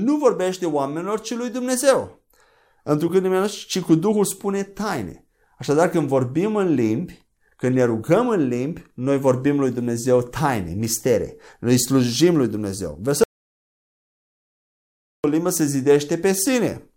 nu vorbește oamenilor, ci lui Dumnezeu întrucât nimeni ci cu Duhul spune taine. Așadar, când vorbim în limbi, când ne rugăm în limbi, noi vorbim lui Dumnezeu taine, mistere. Noi slujim lui Dumnezeu. Versetul limbă se zidește pe sine.